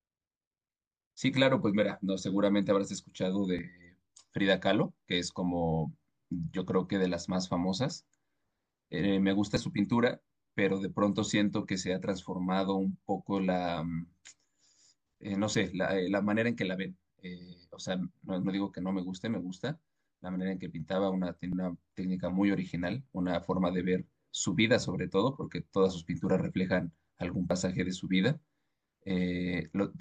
Sí, claro, pues mira, no, seguramente habrás escuchado de Frida Kahlo, que es como, yo creo que de las más famosas. Eh, me gusta su pintura, pero de pronto siento que se ha transformado un poco la, mm, eh, no sé, la, eh, la manera en que la ven. Eh, o sea, no, no digo que no me guste, me gusta la manera en que pintaba, una, tiene una técnica muy original, una forma de ver su vida sobre todo, porque todas sus pinturas reflejan algún pasaje de su vida eh, lo-